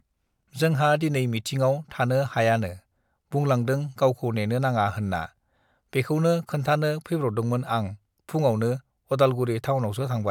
जोंहा दिनै मिथिङाव थानो हायानो बुंलांदों गावखौ नेनो नाङा होन्ना बेखौनो खोन्थानो फैब्रबदोंमोन आं फुङावनो उदालगुरि थावनावसो थांबाय